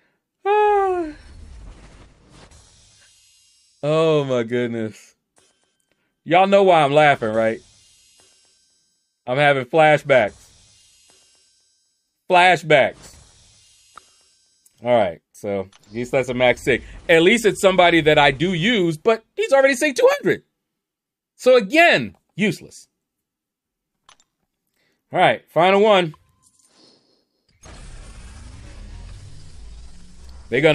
Oh. oh, my goodness. Y'all know why I'm laughing, right? I'm having flashbacks. Flashbacks. All right, so he's that's a max six. At least it's somebody that I do use, but he's already sig 200. So again, useless. All right, final one. They're gonna